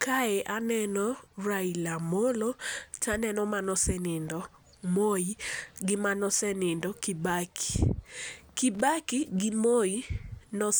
Kae aneno Raila Amollo, taneno manosenindo Moi, gi mano senindo, Kibaki. Kibaki gi Moi ne